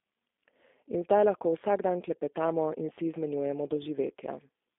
In zdaj lahko vsak dan klepetamo in si izmenjujemo doživetja.